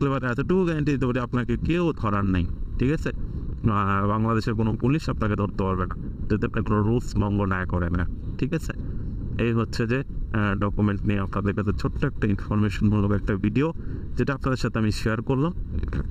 পরে এতটুকু গ্যারান্টি দিতে পারি আপনাকে কেউ ধরার নাই ঠিক আছে বাংলাদেশের কোনো পুলিশ আপনাকে ধরতে পারবে না যদি আপনি কোনো রুলস ভঙ্গ না না ঠিক আছে এই হচ্ছে যে ডকুমেন্ট নিয়ে আপনাদের কাছে ছোট্ট একটা ইনফরমেশনমূলক একটা ভিডিও যেটা আপনাদের সাথে আমি শেয়ার করলাম